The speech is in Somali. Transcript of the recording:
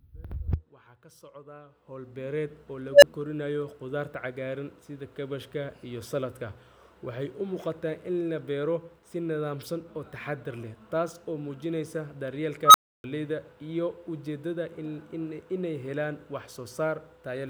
Waxa kasocdaa hawl beered oo lagu korinayo qudhaarto Caagayran sidaa kabashka iyo salatka waxey umuqataa in labeero si nadhamsan oo taxadar leh tas oo mujineysaa daryeelka beeraleydaa iyo u jeedadha iney heelan wax soosar Taya